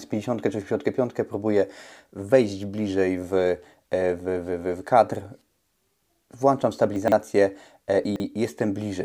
50 czy 65, próbuję wejść bliżej e, w, w, w, w kadr, włączam stabilizację i jestem bliżej.